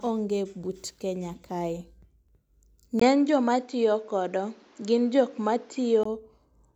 maonge but Kenya kae.Ng'eny jomatiyo kodo gin jokmatio